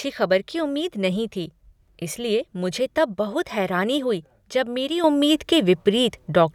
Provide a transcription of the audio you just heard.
खबर की उम्मीद नहीं थी, इसलिए मुझे तब बहुत हैरानी हुई जब मेरी उम्मीद के विपरीत डॉक्टर